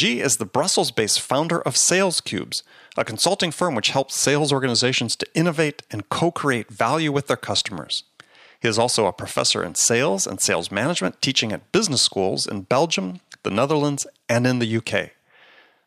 is the Brussels based founder of Sales Cubes, a consulting firm which helps sales organizations to innovate and co create value with their customers. He is also a professor in sales and sales management, teaching at business schools in Belgium, the Netherlands, and in the UK.